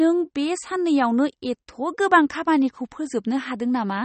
नों बे साननैयावनो एथ' गोबां खामानिखौ फोजोबनो हादों नामा?